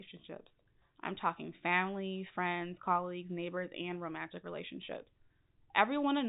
relationships. I'm talking family, friends, colleagues, neighbors, and romantic relationships. Everyone